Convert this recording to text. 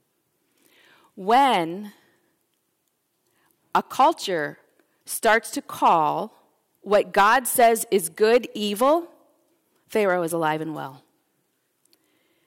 When a culture starts to call what God says is good, evil, Pharaoh is alive and well.